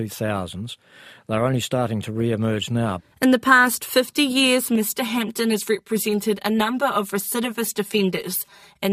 2000s. They're only starting to re emerge now. In the past 50 years, Mr. Hampton has represented a number of recidivist offenders, and